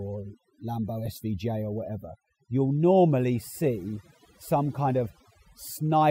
or Lambo SVJ or whatever, you'll normally see some kind of sniper